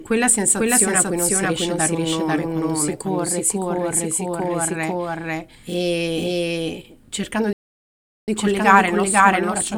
quella sensazione a cui non si riesce a dare un nome quando si corre, si corre, si corre e cercando di collegare il nostro valore a ciò